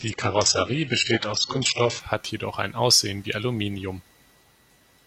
Die Karosserie besteht aus Kunststoff, hat jedoch ein Aussehen wie Aluminium.